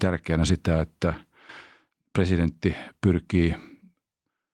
tärkeänä sitä, että presidentti pyrkii